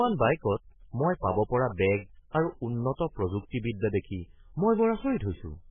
বাইকত মই পাব পৰা বেগ আৰু উন্নত প্ৰযুক্তিবিদ্যা দেখি মই বৰ আচৰিত হৈছোঁ।